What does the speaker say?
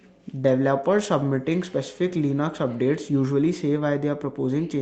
developers submitting specific Linux updates usually say why they're proposing